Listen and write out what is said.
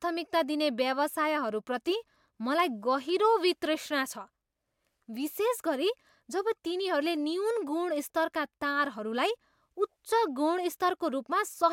प्राथमिकता दिने व्यवसायहरूप्रति मलाई गहिरो वितृष्णा छ, विशेष गरी जब तिनीहरूले न्यून गुणस्तरका तारहरूलाई उच्च गुणस्तरको रूपमा सही